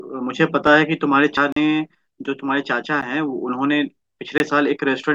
मुझे पता है कि तुम्हारे चचा ने जो तुम्हारे चाचा हैं वो- उन्होंने पिछले साल एक रेस्टोरेंट